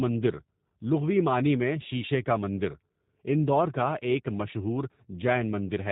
مندر، لغوی معنی میں شیشے کا مندر، اندور کا ایک مشہور جین مندر